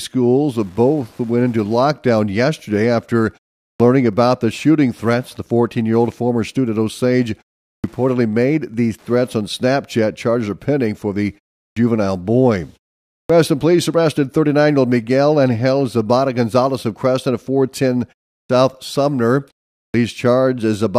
Schools both went into lockdown yesterday after learning about the shooting threats. The 14 year old former student Osage reportedly made these threats on Snapchat. Charges are pending for the juvenile boy. Creston police arrested 39 year old Miguel Angel Zabata Gonzalez of Creston at 410 South Sumner. Police charged Zabata